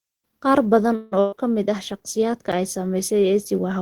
Qaar badan oo ka mid ah shakhsiyaadka ay saameysay IC waa